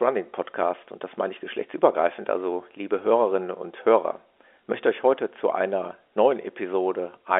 Running Podcast, und das meine ich geschlechtsübergreifend, also liebe Hörerinnen und Hörer, möchte euch heute zu einer neuen Episode